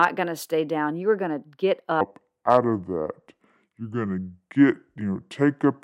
going to stay down. You are going to get up out of that. You're going to get, you know, take up